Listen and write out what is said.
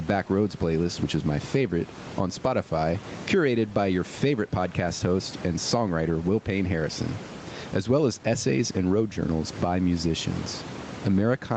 Back Roads playlist, which is my favorite, on Spotify, curated by your favorite podcast host and songwriter, Will Payne Harrison as well as essays and road journals by musicians.